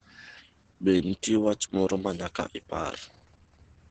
Be nitie wach moro ma nyaka ipar